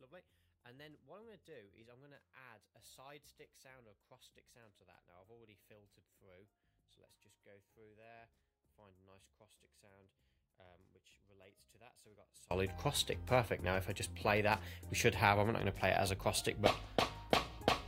lovely. And then what I'm gonna do is I'm gonna add a side stick sound or a cross stick sound to that. Now I've already filtered through, so let's just go through there, find a nice cross stick sound. Um, which relates to that. So we've got solid cross stick, perfect. Now if I just play that, we should have, I'm not gonna play it as a cross stick, but.